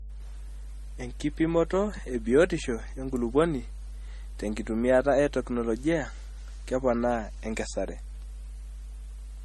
Ekipimoto ebiotisho enkulupuoni tenkitumiata e teknologia keponaa enkesare.